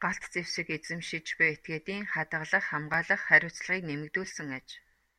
галт зэвсэг эзэмшиж буй этгээдийн хадгалах, хамгаалах хариуцлагыг нэмэгдүүлсэн аж.